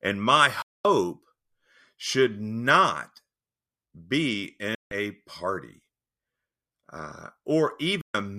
and my hope should not be in a party uh, or even a